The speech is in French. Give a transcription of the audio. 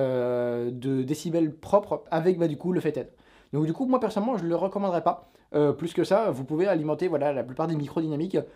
de décibels propres avec bah, du coup le fait Donc du coup, moi personnellement, je le recommanderais pas. plus que ça, vous pouvez alimenter voilà, la plupart des microdynamiques